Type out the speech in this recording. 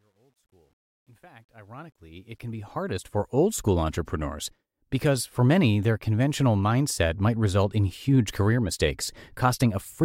you're old school. In fact, ironically, it can be hardest for old school entrepreneurs because for many, their conventional mindset might result in huge career mistakes, costing a freaking